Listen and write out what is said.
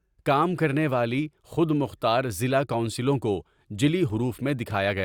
کام کرنے والی خود مختار ضلع کونسلوں کو جلی حروف میں دکھایا